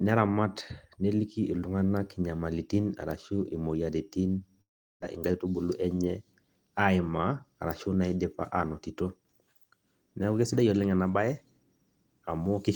neramat, neliki iltung'anak inyamalitin arashu imoyiaritin inkaitubulu enye aimaa, arashu naidipa anotito. Neeku kesidai oleng enabae, amu